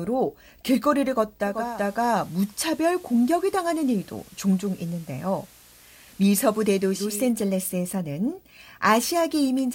이유로 길거리를 걷다가 무차별 공격이 당하는 일도 종종 있는데요. 미서부 대도시 로스앤젤레스에서는 아시아계